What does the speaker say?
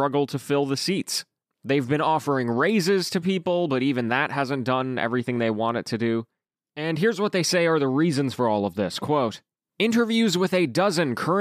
struggle to fill the seats. They've been offering raises to people, but even that hasn't done everything they want it to do. And here's what they say are the reasons for all of this. Quote, Interviews with a dozen current